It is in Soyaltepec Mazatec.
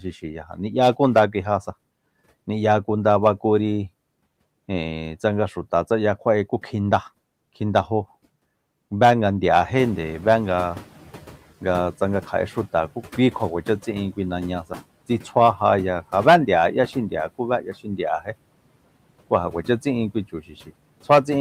xixiya ja ni'ya kunda kui ja sa ni'ya kunda bakuri ijin tsanga xuta tsa 'ya kjua'e ku kjinda kjindajo bé nga ndiaéjínde bé nga- nga tsanga kja'e xuta ku kí kjua kuacha tsi'in nañasa tsi tsjua ja ya ja bé ndia'e 'yá xi ndia'e kú be 'ya xi ndia'e jí ku ja kuacha tsi'in kui chu xixi tsjua tsi'in